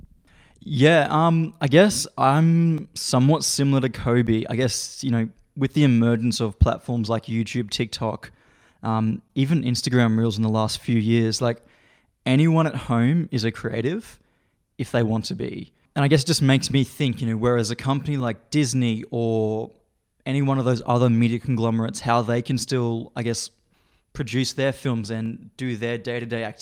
Yeah, um, I guess I'm somewhat similar to Kobe. I guess, you know, with the emergence of platforms like YouTube, TikTok, um, even Instagram Reels in the last few years, like anyone at home is a creative if they want to be. And I guess it just makes me think, you know, whereas a company like Disney or any one of those other media conglomerates, how they can still, I guess, produce their films and do their day to day